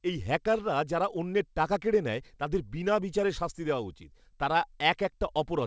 এই হ্যাকাররা যারা অন্যের টাকা কেড়ে নেয় তাদের বিনা বিচারে শাস্তি দেওয়া উচিত। তারা এক একটা অপরাধী।